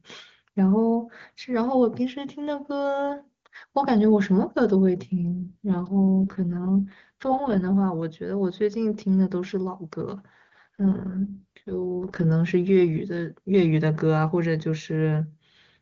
然后是，然后我平时听的歌，我感觉我什么歌都会听。然后可能中文的话，我觉得我最近听的都是老歌，嗯，就可能是粤语的粤语的歌啊，或者就是，